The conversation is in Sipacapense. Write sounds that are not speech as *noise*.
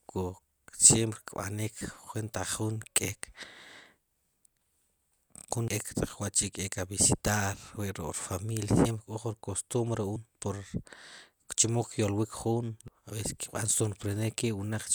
k'o siempre kb'anik juntaq jun ke junkek taq wa'chi' keek a visitar rwoy ruk' rfamilia *noise* k'o rkostumbre numeri uno chemo kyolwik juun ab'esess kb'an sorprender kiib'wnaq